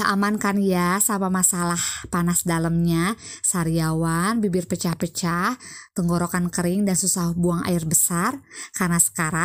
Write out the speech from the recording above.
aman kan ya sama masalah panas dalamnya, sariawan, bibir pecah-pecah, tenggorokan kering dan susah buang air besar? Karena sekarang